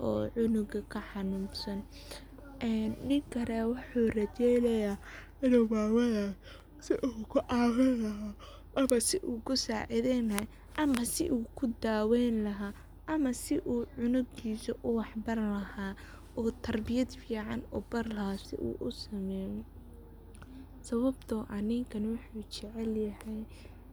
oo canuga ka hanunsan. Ninkana wuxu rajeynaya inu maamada si u kucawin laha ,ama si u sacideyn laha, ama si u ku daweyn laha ama si cunugisa u wax bari laha u tarbiyad fican u bari laha si u wax fican u sameyo, sababto ah ani, ninkani wuxu jacel yahay